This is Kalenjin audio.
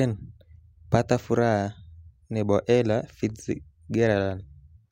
'pata furaha' nebo Ella Fitzgerald